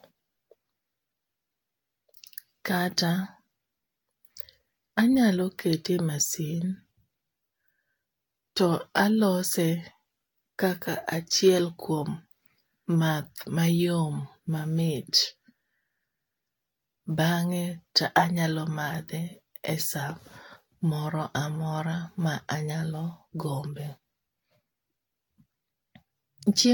Kata anyalo kete e masin to alose kaka achiel kuom math mayom mamit, bang'e to anyalo madhe e sa moro amora ma anyalo gombe.